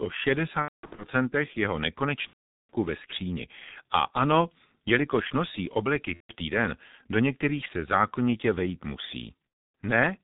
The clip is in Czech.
o 60% jeho nekonečna obleku ve skříni. A ano, jelikož nosí obleky každý den, do některých se zákonitě vejít musí. Ne,